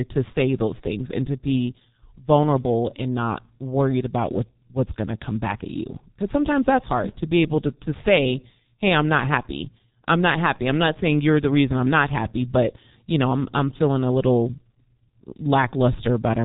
to say those things and to be vulnerable and not worried about what what's going to come back at you. Because sometimes that's hard to be able to, to say, hey, I'm not happy. I'm not happy. I'm not saying you're the reason I'm not happy, but, you know, I'm, I'm feeling a little lackluster about our